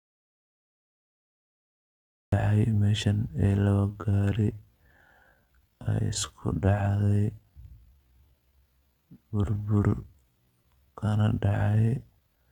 dhacay meeshan, ee laba gaari ay isku dhacday burbur kana dacay.